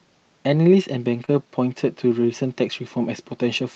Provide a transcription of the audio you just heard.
analysts and bankers pointed to recent tax reform as potential